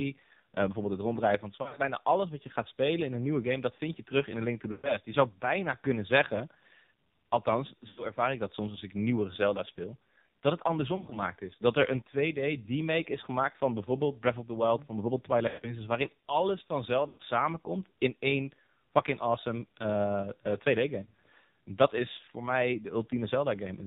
eh, bijvoorbeeld het ronddraaien van het zwaard, bijna alles wat je gaat spelen in een nieuwe game, dat vind je terug in de Link to the Past. Je zou bijna kunnen zeggen, althans, zo ervaar ik dat soms als ik nieuwere Zelda speel, dat het andersom gemaakt is. Dat er een 2D remake is gemaakt van bijvoorbeeld Breath of the Wild, van bijvoorbeeld Twilight Princess, waarin alles van Zelda samenkomt in één fucking awesome uh, eh, 2D-game. Eh, dat is voor mij de ultieme Zelda-game, A